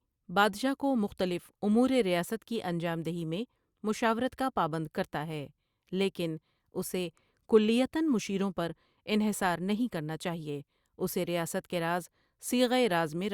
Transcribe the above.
بادشاہ کو مختلف امورِ ریاست کی انجام دہی میں مشاورت کا پابند کرتا ہے لیکن اسے کلیۃً مشیروں پر انحصار نہیں کرنا چاہیے اسے ریاست کے راز صیغۂ راز میں